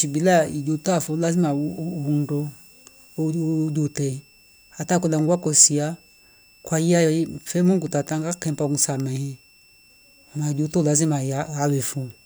bila ijuta fo lazima uu- uu- uvundo ujuu- ujute hata kola ngua kosia kwaia yoi mfe mungu tatanga kaempa msamehe majuto lazima yaa alefu